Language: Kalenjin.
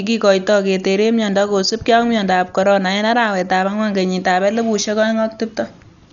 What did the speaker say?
kikitoi keteren miondo kosiibge ak miondab corona en arawetab angwan kenyitab 2020.